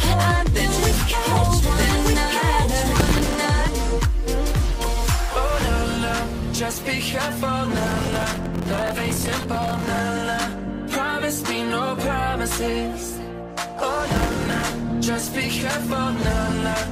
Just be careful, na na. Love ain't simple, na na. Promise me no promises. Oh na na. Just be careful, na na.